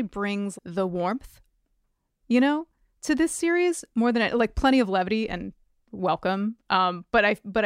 brings the warmth, you know, to this series more than like plenty of levity and welcome. Um, but I but